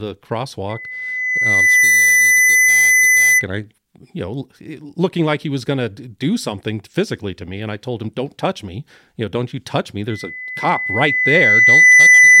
the crosswalk, um, screaming at me to get back, get back. And I you know, looking like he was going to do something physically to me. And I told him, don't touch me. You know, don't you touch me. There's a cop right there. Don't touch me.